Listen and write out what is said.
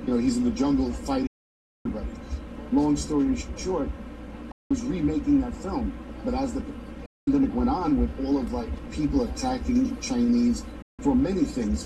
you know he's in the jungle fighting everybody. Long story short, was remaking that film, but as the pandemic went on with all of like people attacking Chinese for many things,